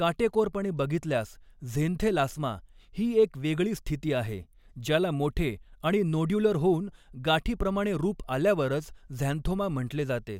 काटेकोरपणे बघितल्यास, झेंथेलास्मा ही एक वेगळी स्थिती आहे, ज्याला मोठे आणि नोड्युलर होऊन गाठीप्रमाणे रूप आल्यावरच झॅन्थोमा म्हटले जाते.